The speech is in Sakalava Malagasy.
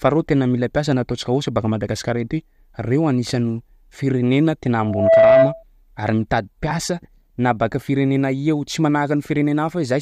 fa reo tena mila piasa na ataotsika ohatsy baka madagascar eto io reo anisany firenena tena ambony karama ary mitady piasa na baka amin'ny firenena ahia tsy manaka firenena hafa hoe zay